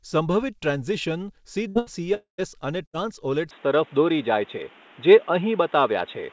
સંભવિત ટ્રેન્ઝિશન સીધા સીઆઈએસ અને ટ્રાંસઓલેટ્સ તરફ દોરી જાય છે જે અહીં બતાવ્યા છે.